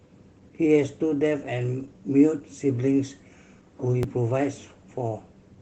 he has two deaf and mute siblings who he provides for